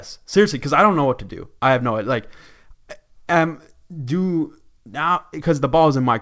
guys. Seriously, because I don't know what to do. I have no like, um, do now because the ball is in my